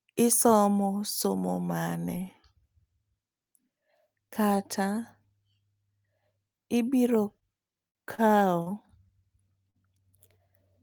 isomo somo mane, kata ibiro kawo